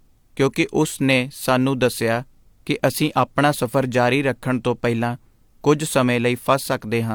ਕਿਉਂਕਿ ਉਸ ਨੇ ਸਾਨੂੰ ਦੱਸਿਆ ਕਿ ਅਸੀਂ ਆਪਣਾ ਸਫ਼ਰ ਜਾਰੀ ਰੱਖਣ ਤੋਂ ਪਹਿਲਾਂ ਕੁੱਝ ਸਮੇਂ ਲਈ ਫਸ ਸਕਦੇ